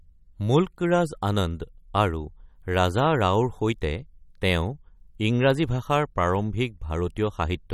মুল্ক ৰাজ আনন্দ আৰু ৰাজা ৰাওৰ সৈতে ইংৰাজী ভাষাৰ প্ৰাৰম্ভিক ভাৰতীয় সাহিত্যৰ